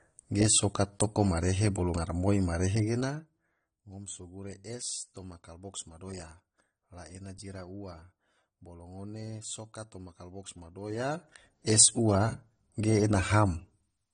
ge soka toko marehe bolo ngaramoi marehe gena ngom so gure es toma kalabox madoya la ena jira ua, bolo ngone soka toma kolobox madoya es ua ge ena ham.